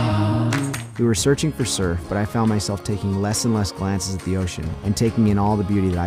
We were searching for surf, but I found myself taking less and less glances at the ocean and taking in all the beauty that